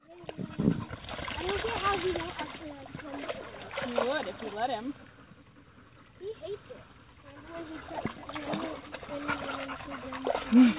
I don't get how he won't actually like swim. He would if you let him. He hates it.